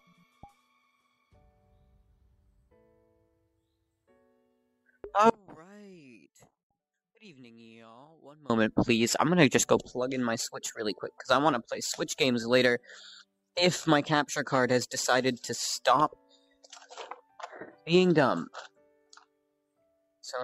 Alright. Good evening, y'all. One moment, please. I'm gonna just go plug in my Switch really quick, because I want to play Switch games later if my capture card has decided to stop being dumb. So let